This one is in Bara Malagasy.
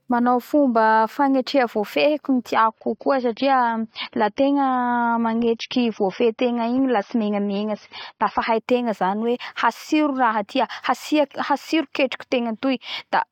Manao fomba fagnetrea vofehiko n vofehiko ny tiako kokoa satria la ategna manetriky vofehitegna iny la tsy megnamegnatsy dafa haitegna zany hoe hatsiro raha tia hatsiro hatsia hatsiro ketriky tegna toy da